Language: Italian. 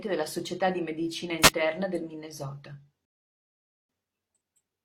della società di medicina interna del Minnesota.